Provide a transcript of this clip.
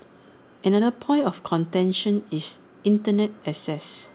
another point of contention is Internet access